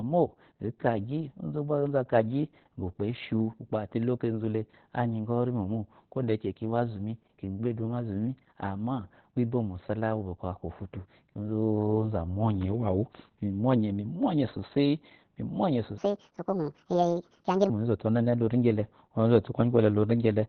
mo mi kagyi ide gba ozu akagyi ukpo eshiwu ikpo azɔte, elokezu le anyiyo ɔwɛ iri mo mó kwo deyikyi kiwo azumi, kigbɛ eduwo mu azumi ama gbi bo mosala uwu bɔkɔ aku ofutu ozozu onyonye wu uwawu mimyɔnyɛ mi mimyenyi soseyi mimyɔnyɛ soseyi sɔkuwo ngu mi yi kiya ngiri mo mizote ɔnɛne lori gyɛyi de